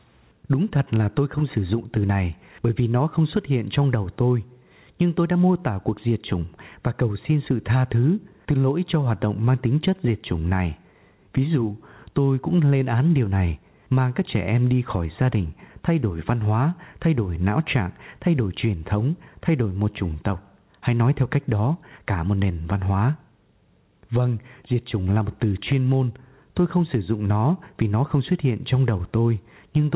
Đúng thật là tôi không sử dụng từ này bởi vì nó không xuất hiện trong đầu tôi. Nhưng tôi đã mô tả cuộc diệt chủng và cầu xin sự tha thứ từ lỗi cho hoạt động mang tính chất diệt chủng này. Ví dụ, tôi cũng lên án điều này, mang các trẻ em đi khỏi gia đình thay đổi văn hóa thay đổi não trạng thay đổi truyền thống thay đổi một chủng tộc hay nói theo cách đó cả một nền văn hóa vâng diệt chủng là một từ chuyên môn tôi không sử dụng nó vì nó không xuất hiện trong đầu tôi nhưng tôi